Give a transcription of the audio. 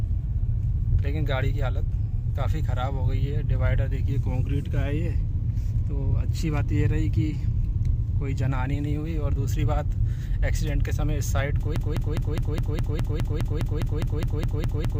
लेकिन गाड़ी की हालत काफ़ी ख़राब हो गई है डिवाइडर देखिए कंक्रीट का है ये तो अच्छी बात ये रही कि कोई जनहानि नहीं हुई और दूसरी बात एक्सीडेंट के समय इस साइड कोई